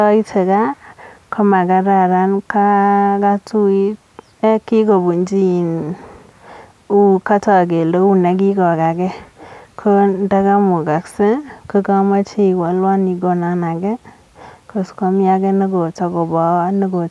baraite gaa komakararan, kikobunji um katau kele uni kikokake nda imukakse kokamache iwolwon ikonon age tos komi age kota koba